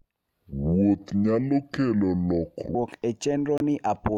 Wuoth nyalo kelo lokruok e chenroni apoya.